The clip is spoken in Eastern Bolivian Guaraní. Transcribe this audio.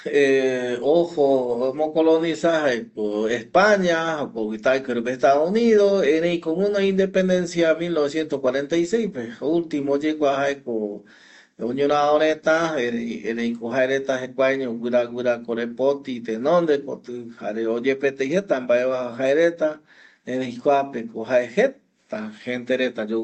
ojo omo colonisa jaeko españa jokogui taɨkue rupi estados unido ereiko guɨnoi independencia mil noveciento cuarentai sei pe, ultimo oyekua jaeko oñoraro reta erei ko jae reta jekuaeño guɨra guɨra korepoti tenonde kotɨ jare o yepe tei jeta mbae vuaja jae reta erei kuape ko jae jeta vi gente reta